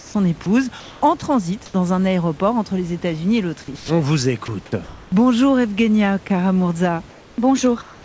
son épouse, en transit dans un aéroport entre les États-Unis et l'Autriche. On vous écoute. Bonjour Evgenia Karamurza. Bonjour.